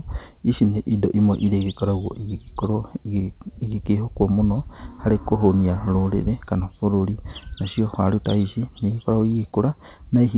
ici nĩ indo imwe iria igĩkoragwo igĩkorwo igĩkĩhokwo mũno harĩ kũhũnia rũrĩrĩ kana bũrũri. Nacio, waru ta ici nĩigĩkoragwo igĩkũra na ihinda